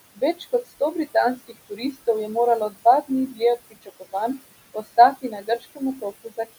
Več kot sto britanskih turistov je moralo dva dni dlje od pričakovanj ostati na grškem otoku